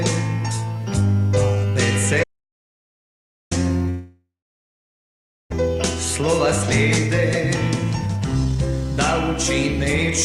decede Slova slijede, da uči neću